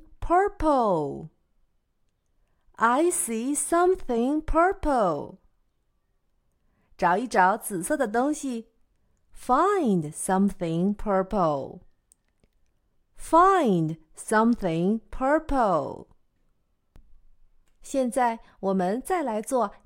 purple。I see something purple。找一找紫色的东西。Find something purple. Find something purple. 现在我们再来做